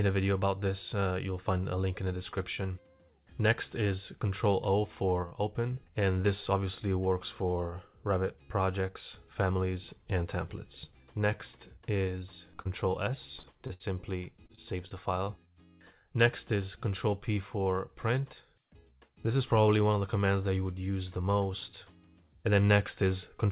a video about this, uh, you'll find a link in the description. Next is Control O for open, and this obviously works for Revit projects, families, and templates. Next is Control S, this simply saves the file. Next is Control P for print, this is probably one of the commands that you would use the most. And then next is